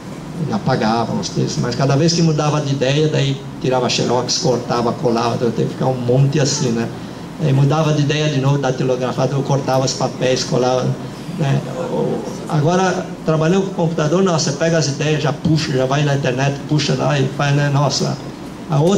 já apagava os textos, mas cada vez que mudava de ideia, daí tirava xerox, cortava, colava, então eu tenho que ficar um monte assim, né? Aí mudava de ideia de novo, datilografado, então eu cortava os papéis, colava, né? Agora, trabalhando com o computador, não, você pega as ideias, já puxa, já vai na internet, puxa lá e faz, né? Nossa, a outra